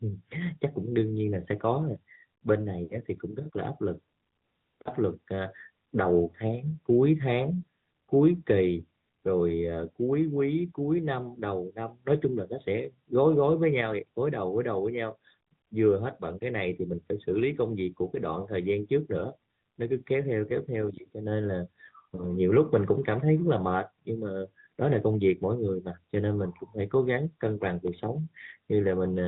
chắc cũng đương nhiên là sẽ có rồi bên này á, thì cũng rất là áp lực áp lực à, đầu tháng cuối tháng cuối kỳ rồi à, cuối quý cuối năm đầu năm nói chung là nó sẽ gối gối với nhau vậy, gối đầu gối đầu với nhau vừa hết bận cái này thì mình phải xử lý công việc của cái đoạn thời gian trước nữa nó cứ kéo theo kéo theo vậy cho nên là nhiều lúc mình cũng cảm thấy rất là mệt nhưng mà đó là công việc mỗi người mà cho nên mình cũng phải cố gắng cân bằng cuộc sống như là mình ờ,